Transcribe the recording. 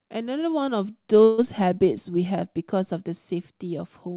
another one of those habits we have because of the safety of